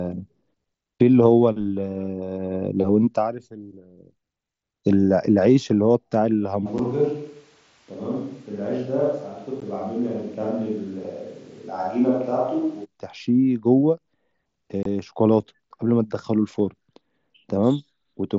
في اللي هو ال- آه، لو انت عارف ال- ال- العيش اللي هو بتاع الهمبرجر تمام العيش ده ساعات كنت بعمله يعني بتعمل ال- آه، العجينة بتاعته وبتحشيه جوه آه، شوكولاتة قبل ما تدخله الفرن تمام وتقوم